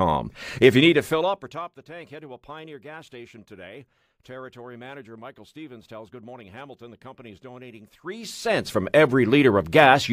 If you need to fill up or top the tank, head to a Pioneer gas station today. Territory manager Michael Stevens tells Good Morning Hamilton the company is donating 3 cents from every liter of gas you